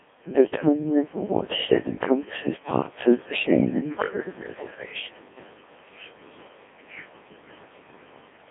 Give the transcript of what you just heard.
The Tongue River watershed encompasses parts of the Cheyenne and Crow Reservations.